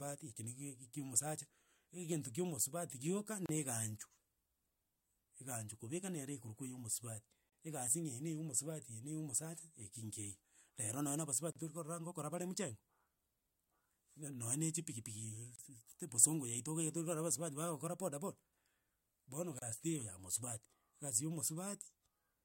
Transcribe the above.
omosubati eke na eke- ke kia omosacha, egento kia omosubati gioka, na eganchu, eganchu kobeka nere ekorokwa ya omosubati, egasi ng'a eye na ya omosubati, eye na ya omosacha, eki nkeiyo. Rero nonye na abasubati torikorora ngokora bare mjengo nonya na echipigipigi iiist bosongo yaito iga iga torikorora abasubati bagokora bodaboda, bono gasi teiyo ya omosubati egasi y omosubati